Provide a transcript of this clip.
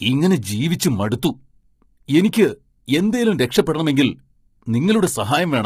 ഇങ്ങനെ ജീവിച്ചു മടുത്തു! എനിക്ക് എന്തേലും മെച്ചപ്പെടണമെങ്കിൽ നിങ്ങളുടെ സഹായം വേണം!